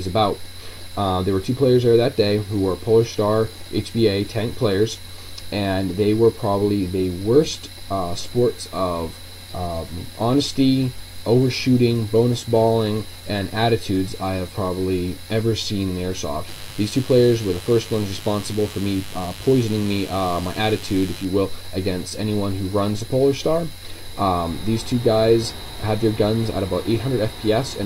is about. Uh, there were two players there that day who were Polar Star HPA tank players, and they were probably the worst uh, sports of um, honesty, overshooting, bonus balling, and attitudes I have probably ever seen in airsoft. These two players were the first ones responsible for me uh, poisoning me, uh, my attitude, if you will, against anyone who runs a Polar Star. Um, these two guys had their guns at about 800 FPS and